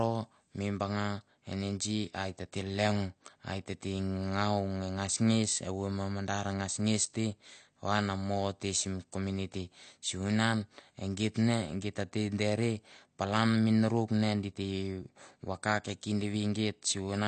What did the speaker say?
mi banga energy a e tete leong, a e tete ngau nge ngesnges evoi mo mandar ngesnges te va na mo te sim kominiti, sivunan e geit ne geit tete dere palan menarok ne di te vakak kindeve geit, sivunan